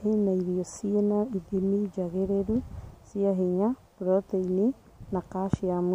ĩna irio ciĩna ithimi njagĩrĩru cia hinya, proteini na kaciamu